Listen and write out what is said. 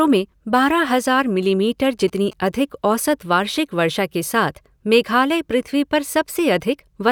में बारह हज़ार मिलीमीटर जितनी अधिक औसत वार्षिक वर्षा के साथ मेघालय पृथ्वी पर सबसे अधिक